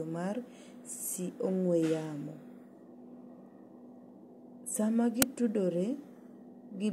yoo mar si ong'we yamo. Sama gitudore gi